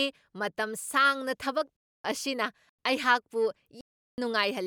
ꯃꯇꯝ ꯁꯥꯡꯅ ꯊꯕꯛ ꯑꯁꯤꯅ ꯑꯩꯍꯥꯛꯄꯨ ꯅꯨꯡꯉꯥꯏꯍꯜꯂꯤ꯫